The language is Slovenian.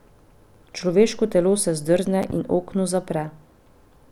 Človeško telo se zdrzne in okno zapre.